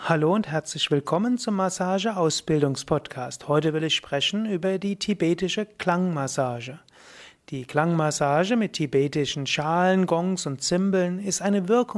hallo und herzlich willkommen zum Massage-Ausbildungspodcast. Heute will ich sprechen über die tibetische Klangmassage. Die Klangmassage mit tibetischen Schalen, Gongs und Zimbeln ist eine